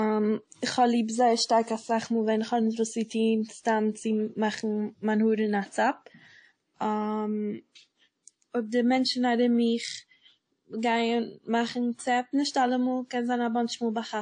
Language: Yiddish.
איך האב ליב זייער שטארק אסאך מאהל ווען איך הא'נישט וואס צו טוהן סתם צו מאכן מיין האר אין א צאפ, - אויב די מענטשען ארום מיך גייען מאכן צעפ נישט אלע מאהל, קען זיין א באוינטש מאל ביי